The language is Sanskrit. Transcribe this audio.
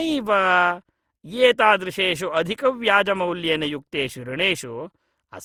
नैव, एतादृशेषु अधिकव्याजमौल्येन युक्तेषु ऋणेषु